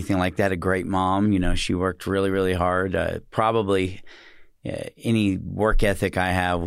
anything like that. A great mom, you know, she worked really, really hard. probably – any work ethic I have